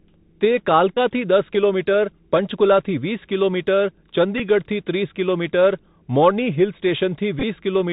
તે કાલકાથી દસ કિલોમીટર, પંચકુલાથી વીસ કિલોમીટર, ચંદીગઢથી ત્રીસ કિલોમીટર, મોર્ની હિલ સ્ટેશનથી વીસ કિલોમીટર